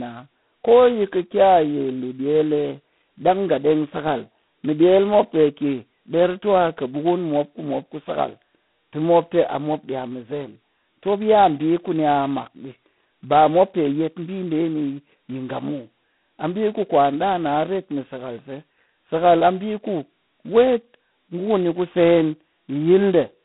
na ko yi kɨ ki a lu dyel'ee ɗang nga ɗeng sakal mɨ dyel mop pe ki ɗer tu a ɓukun mop ku mop kusakal tɨ mop tɨ a mop ɗi'a mɨ zeen tɨ mop ya ɓii ku ni a mak ɗii ba mop pe yet ɓii ɗe niyi nga muw. A ɓii ku kwan ɗa na ret mɨ sakal se. Sakal a ɓii ku wet ngu ni ku seen yi yl ɗe